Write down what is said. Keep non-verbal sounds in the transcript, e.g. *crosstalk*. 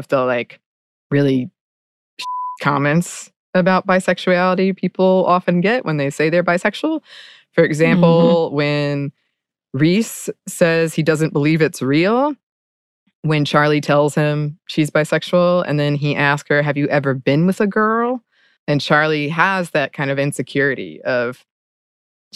of the like really *laughs* comments about bisexuality people often get when they say they're bisexual. For mm-hmm. example, mm-hmm. when Reese says he doesn't believe it's real when Charlie tells him she's bisexual. And then he asks her, Have you ever been with a girl? And Charlie has that kind of insecurity of